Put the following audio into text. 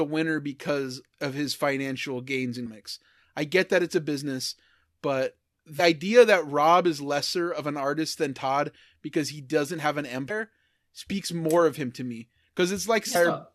a winner because of his financial gains in comics. I get that it's a business, but the idea that Rob is lesser of an artist than Todd because he doesn't have an empire speaks more of him to me. Because it's like yeah, Sci-Fi